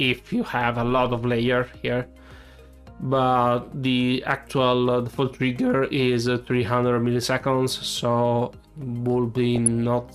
if you have a lot of layer here but the actual uh, default trigger is uh, 300 milliseconds so will be not